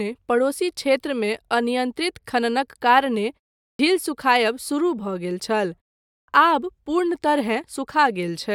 पड़ोसी क्षेत्रमे अनियन्त्रित खननक कारणे, झील सुखायब शुरू भऽ गेल छल आब पूर्ण तरहेँ सुखा गेल